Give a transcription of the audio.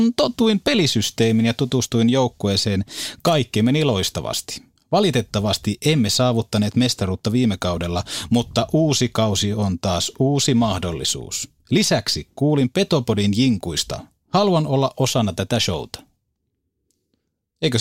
kun totuin pelisysteemin ja tutustuin joukkueeseen, kaikki meni loistavasti. Valitettavasti emme saavuttaneet mestaruutta viime kaudella, mutta uusi kausi on taas uusi mahdollisuus. Lisäksi kuulin Petopodin jinkuista. Haluan olla osana tätä showta. Eikö